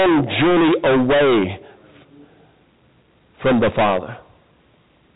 journey away from the Father